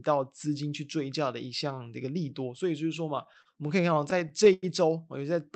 到资金去追加的一项这个利多。所以就是说嘛，我们可以看到在这一周，或者在